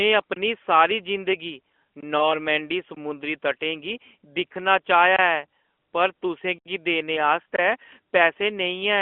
अपनी सारी जिंदगी नॉरमैंडी समुंदरी तटें गी दिक्खना चाहेआ ऐ पर तुसें गी देने आस्तै पैसे नेईं